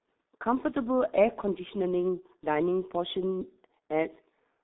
comfortable air conditioning dining portion adds